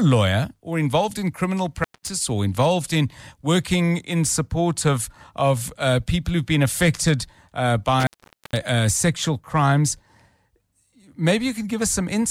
lawyer or involved in criminal practice or involved in working in support of, of uh, people who've been affected uh, by, uh, sexual crimes, maybe you can give us some